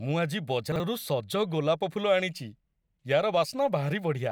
ମୁଁ ଆଜି ବଜାରରୁ ସଜ ଗୋଲାପ ଫୁଲ ଆଣିଚି । ୟା'ର ବାସ୍ନା ଭାରି ବଢ଼ିଆ ।